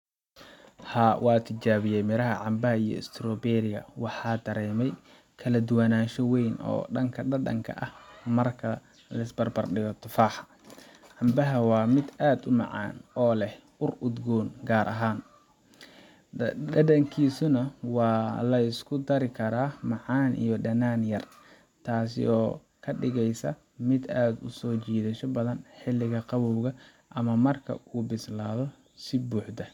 Haa, waan tijaabiyey miraha cambaha iyo strawberries ka, waxaana dareemay kala duwanaansho weyn oo dhanka dhadhanka ah marka la barbardhigo tufaaxa Cambaha waa mid aad u macaan, oo leh ur udgoon oo gaar ah, dhadhankiisuna waa la isku dari karaa macaan iyo dhanaan yar, taas oo ka dhigaysa mid aad u soo jiidasho badan xilliga qabowga ama marka uu bislaado si buuxda.